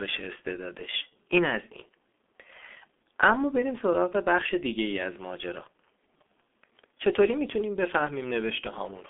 بشه استعدادش این از این اما بریم سراغ بخش دیگه ای از ماجرا چطوری میتونیم بفهمیم نوشته هامون